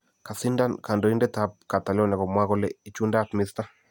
kasindan kandoindetap Catalonia komwa kole ichundaat Mr.